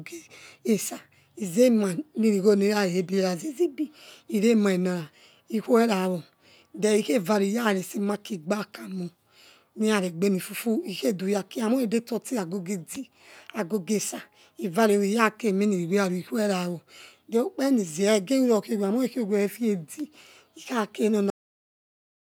esa izema nirigho nere nayebi rerazazebe irema renara ikuwerawo then ikhevare irarese emaki igbakamu ni raregbe nifufu iduaki amoi idetor sti agogi edge agogi esa ivare owa ivake emienrigho rare ikuera wo then ukpere nizera amoi igeruro kiowe efe edge ikhake norni